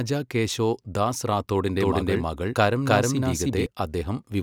രാജാ കേശോ ദാസ് റാത്തോഡിന്റെ മകൾ കരംനാസി ബീഗത്തെ അദ്ദേഹം